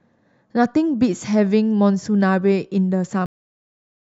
nothing beats having Monsunabe in the summer